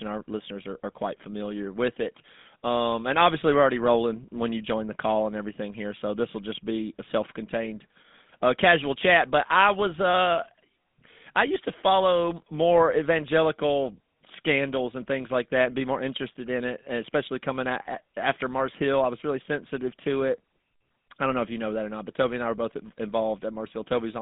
Our listeners are, are quite familiar with it. Um, and obviously, we're already rolling when you join the call and everything here. So this will just be a self contained uh, casual chat. But I was, uh, I used to follow more evangelical scandals and things like that and be more interested in it, especially coming at, after Mars Hill. I was really sensitive to it. I don't know if you know that or not, but Toby and I were both involved at Mars Hill. Toby was on